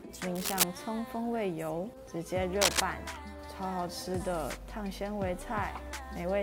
淋上葱风味油，直接热拌，超好吃的碳纤维菜，美味